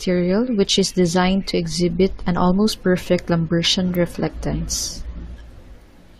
material which is designed to exhibit an almost perfect Lambertian reflectance.